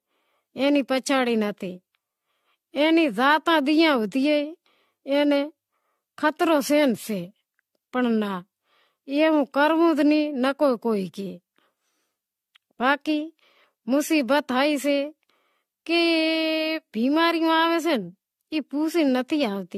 اینی پچھاڑی نتھی اینے راتاں ڈینہاں ودھیئے اینے خطرو سے ئی سے پنڑ ناں ایوو کرنوو نیں نکو کی باقی مصیبت آئی سے کے بیماریوں آویوں سے ای پوسے نتھی آوتی